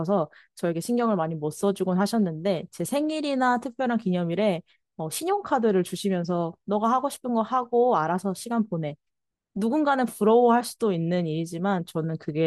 저에게 신경을 많이 못 써주곤 하셨는데 제 생일이나 특별한 기념일에 어, 신용카드를 주시면서 너가 하고 싶은 거 하고 알아서 시간 보내. 누군가는 부러워할 수도 있는 일이지만 저는 그게